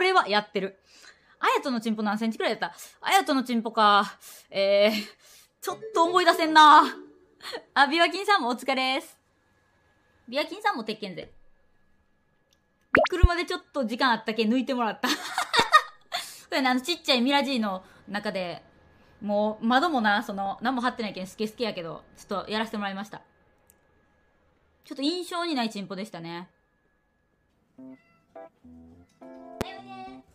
れはやってる。あやとのチンポ何センチくらいだったあやとのチンポか。えー、ちょっと思い出せんなあ、ビワキンさんもお疲れです。ビワキンさんも鉄拳ぜ。車でちょっと時間あったけ抜いてもらった。これね、あの、ちっちゃいミラジーの中で、もう、窓もな、その、何も張ってないけん、スケスケやけど、ちょっとやらせてもらいました。ちょっと印象にないチンポでしたね。